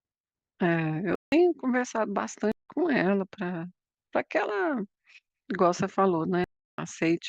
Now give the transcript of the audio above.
É, tenho conversado bastante com ela para para que ela Igual você falou, né? Aceite